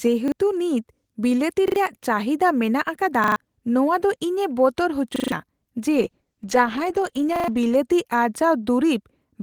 ᱡᱮᱦᱮᱛᱩ ᱱᱤᱛ ᱵᱤᱞᱟᱹᱛᱤ ᱨᱮᱭᱟᱜ ᱪᱟᱹᱦᱤᱫᱟ ᱢᱮᱱᱟᱜ ᱟᱠᱟᱫᱟ, ᱱᱚᱶᱟ ᱫᱚ ᱤᱧᱮ ᱵᱚᱛᱚᱨ ᱦᱚᱪᱚᱧᱟ ᱡᱮ ᱡᱟᱦᱟᱸᱭ ᱫᱚ ᱤᱧᱟᱹᱜ ᱵᱤᱞᱟᱹᱛᱤ ᱟᱨᱡᱟᱣ ᱫᱩᱨᱤᱵ